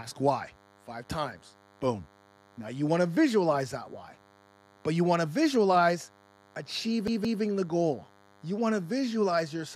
Ask why five times. Boom. Now you want to visualize that why, but you want to visualize achieving the goal. You want to visualize